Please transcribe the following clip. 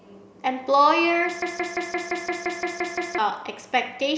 employers about expectations